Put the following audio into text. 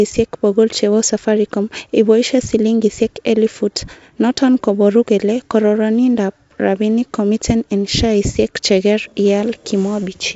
sheaisiek bogol chebo Safaricom iboishe silingisiek elifut, noton koboru kele kororonindab rabinik komiten en sheaisiek cheker ial, Kimwa